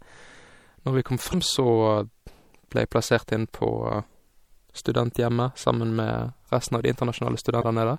Når vi kom frem, så ble jeg plassert inn på studenthjemmet sammen med resten av de internasjonale studentene der nede.